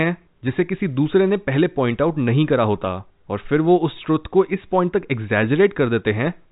हैं जिसे किसी दूसरे ने पहले पॉइंट आउट नहीं करा होता और फिर वो उस ट्रुथ को इस पॉइंट तक एग्जेजरेट कर देते हैं